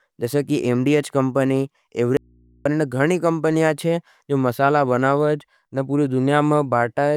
जसकी MDH company, Everest company न घणी कमपणिया छे जो मसाला बनावेच न पूरी दुनिया में बाताएच